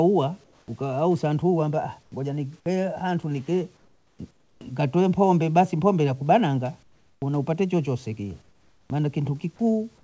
kauwa, uka au santuhu wamba ngoja nkee hantu nke n- nkatoe pombe basi mpombe yakubananga kunywa hupati chochose kiye maana kintu kikuu